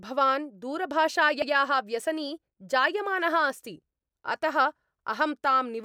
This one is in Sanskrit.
भवान् दूरभाषायाः व्यसनी जायमानः अस्ति, अतः अहं ताम्